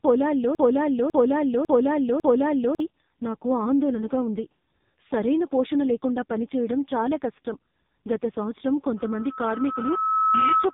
నాకు ఆందోళనగా ఉంది. సరైన పోషణ లేకుండా పనిచేయడం చాలా కష్టం, గత సంవత్సరం కొంతమంది కార్మికులు